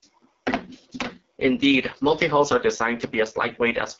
Indeed, multihulls are designed to be as light-weight as